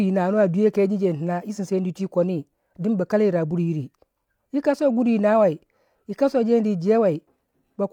yi nanuwai a dwii pinai kai je jeni tina yi sin dise yiti koni din ba kalayiro a buryiri pi kasuwai gudu yi na wei yikasuwei jeni yi jewei